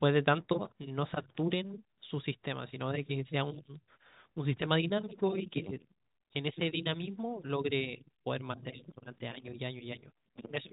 después de tanto no saturen su sistema, sino de que sea un, un sistema dinámico y que en ese dinamismo logre poder mantener durante años y años y años. Eso es